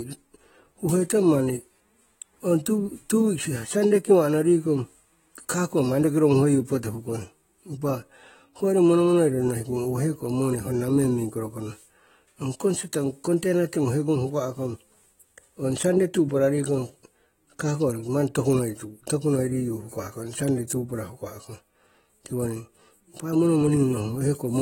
huhetong ong two weeks sunday kiwa'no rikong kago mani roki ronguhoyu poti hukong. Impa hoyori monomonoiro nohikung owo heko moni honna meng mingkoro kono, ong consort ong container tingu hekongu huka'kong ong sunday tupara rikong kako tokunoi riyu ong sunday tupara huka'kong. Impa monomo nohungong owo heki